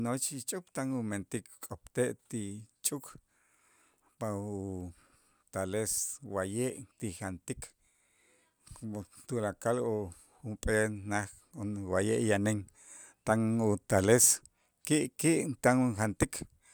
nojoch ixch'up tan umentik k'opte' ti ch'uuk pau tales wa'ye' ti jantik tulakal o junp'ee naj wa'ye' yanen, tan utales ki'ki' tan ujantik